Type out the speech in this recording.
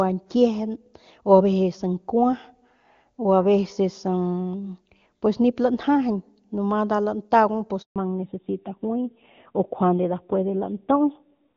ñkiejen o aveces nkua o aveces nup lanjajañ ma nda lantaung pues necesita juay o kuant puede nda lantuu